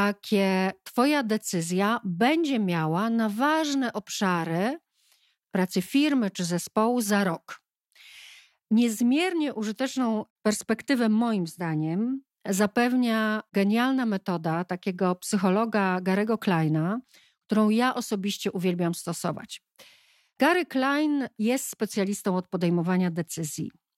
jakie Twoja decyzja będzie miała na ważne obszary pracy firmy czy zespołu za rok. Niezmiernie użyteczną perspektywę, moim zdaniem, zapewnia genialna metoda takiego psychologa Garego Kleina, którą ja osobiście uwielbiam stosować. Gary Klein jest specjalistą od podejmowania decyzji.